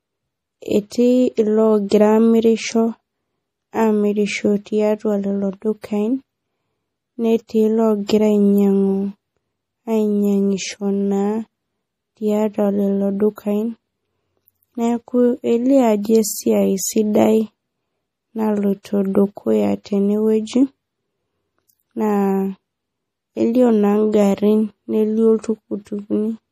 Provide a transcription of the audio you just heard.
etii logira amirisho etii logira amirisho toldukai netii logira ainyangisho na tiatua lolo dukai neaku elio ajo esiai sidai naloito dukuya tenewueji na elio na ngarin nelio ltukutuki